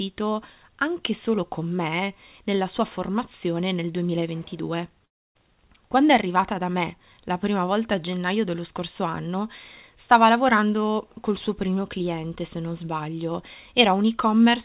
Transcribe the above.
investito anche solo con me nella sua formazione nel 2022. Quando è arrivata da me la prima volta a gennaio dello scorso anno, stava lavorando col suo primo cliente, se non sbaglio. Era un e-commerce